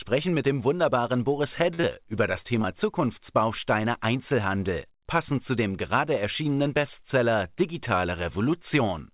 sprechen mit dem wunderbaren Boris Hedde über das Thema Zukunftsbausteine Einzelhandel, passend zu dem gerade erschienenen Bestseller Digitale Revolution.